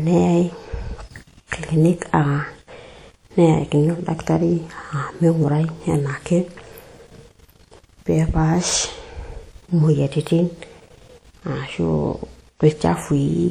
neyai clinic, aa neyakini oldakitari aa ming'urai enaake pee epaash imoyiaritin ashu olchafui,